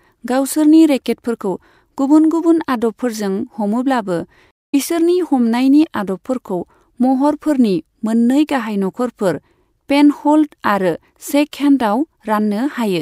गावसोरनि रेकेटफोरखौ गुबुन गुबुन आदबफोरजों हमोब्लाबो, बिसोरनि हमनायनि आदबफोरखौ महरफोरनि मोननै गाहाय नखरफोर, पेनह'ल्ड आरो शेकहेण्डआव राननो हायो।